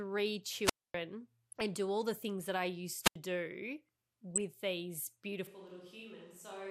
3 children and do all the things that I used do with these beautiful little humans. So